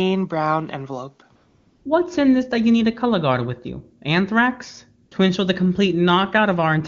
brown envelope. What's in this that you need a color guard with you? Anthrax? To ensure the complete knockout of our